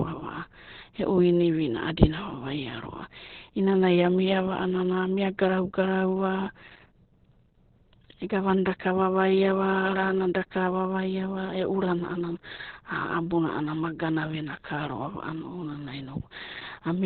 roava e'u inivinai a'adina avavaiaroava. Einanai amiava a'anana, amia garau garau'va gavana daka avavaiava, ranadaka avavaiava, e'u urana a'anana a'a abuna ama gana vena akaroava ana ounanai, inoku amia